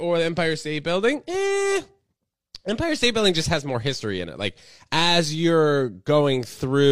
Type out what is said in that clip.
or the Empire State Building? Eh. Empire State Building just has more history in it. Like as you're going through